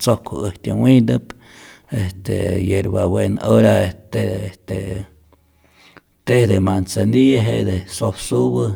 tzojku äjtyä wintäp, este yerva buena, ora este este te de manzanilla jete sosupä',